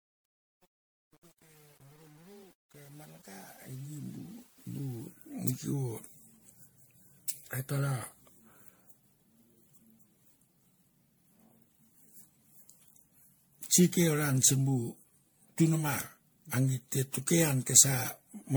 ta twek tuke ke moro moro ke malaga e gi bu bu gi ko et ta ra tsikeran simbu tunumar va gi te tuke ian ke sa